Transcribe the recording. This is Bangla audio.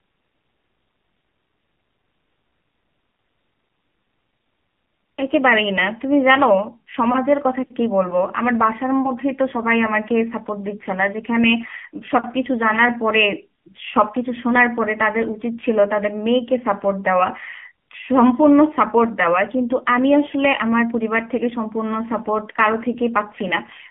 একেবারেই না তুমি জানো সমাজের কথা কি বলবো আমার বাসার মধ্যেই তো সবাই আমাকে সাপোর্ট দিচ্ছে না যেখানে সবকিছু জানার পরে সবকিছু শোনার পরে তাদের উচিত ছিল তাদের মেয়েকে সাপোর্ট দেওয়া সম্পূর্ণ সাপোর্ট দেওয়া কিন্তু আমি আসলে আমার পরিবার থেকে সম্পূর্ণ সাপোর্ট কারো থেকে পাচ্ছি না